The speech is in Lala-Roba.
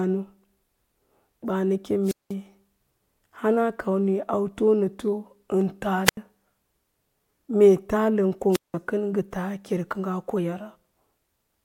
ɓaanə keme, hana kamni autonoto ən taalə, mee yi taatən kongsa kən, ngə taa ker kə ngaa koyara,